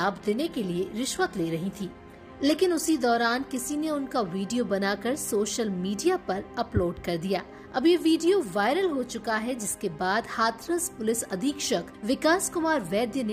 लाभ देने के लिए रिश्वत ले रही थी लेकिन उसी दौरान किसी ने उनका वीडियो बनाकर सोशल मीडिया पर अपलोड कर दिया अब ये वीडियो वायरल हो चुका है जिसके बाद हाथरस पुलिस अधीक्षक विकास कुमार वैद्य